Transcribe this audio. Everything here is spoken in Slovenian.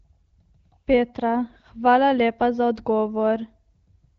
Petra: 'Hvala lepa za odgovor.